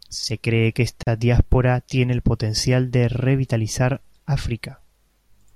Se cree que esta diáspora tiene el potencial de revitalizar África.